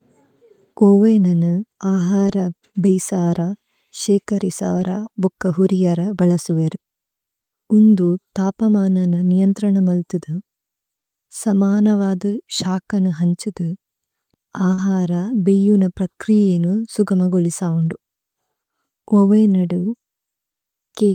ഓവേ നന അഹര ബി സര, šēകരി സര, ബുക്ക ഹുരിയര ബലസു വേരു। ഉന്ദു തപമനന നിയന്ത്രന മല്ഥിദു, സമനവദു ശകനു ഹന്ഛിദു, അഹര ബിയുന പ്രക്രിയേലേ സുഗമഗുലി സൌന്ദു। ഓവേ നദു